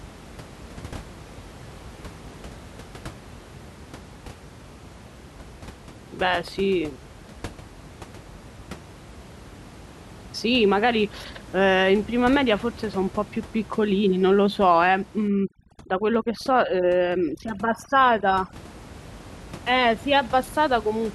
Beh, sì. Sì, magari eh, in prima media forse sono un po' più piccolini, non lo so, eh. Mm, da quello che so ehm, si è abbassata, eh, si è abbassata comunque